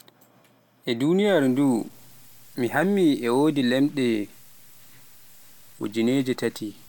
mi hammi e wodi ɗemle ujineje taati.